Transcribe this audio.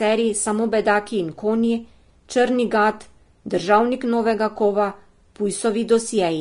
serij Samo bedaki in konji, Črni gad, Državnik novega kova, Pujsovi dosjeji...